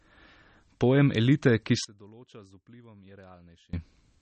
Pojem elite, ki se določa z vplivom, je realnejši.